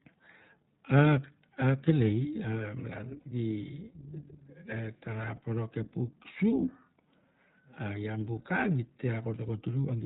a akelei et tara poro ke puk su a ian bu ka gi te rakot nokot i rou va